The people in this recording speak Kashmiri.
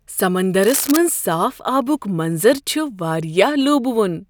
سمندرس منٛز صاف آبک منظر چھ واریاہ لُوبہ وُن ۔